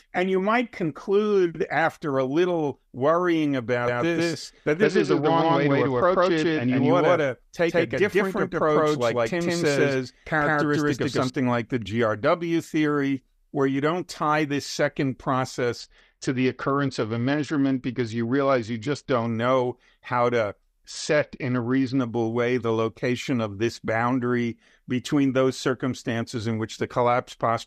And you might conclude after a little worrying about this that this is the wrong way to approach it and you ought to take a different approach, like Tim says, characteristic of something like the GRW theory, where you don't tie this second process to the occurrence of a measurement because you realize you just don't know how to set in a reasonable way the location of this boundary between those circumstances in which the collapse postulate